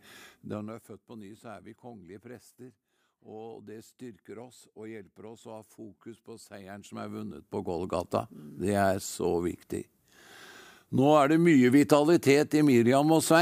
når du er født på ny, så er vi kongelige prester. Og det styrker oss og hjelper oss å ha fokus på seieren som er vunnet på Golgata. Det er så viktig. Nå er det mye vitalitet i Miriam og